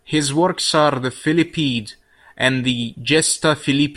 His works are the "Philippide" and the "Gesta Philippi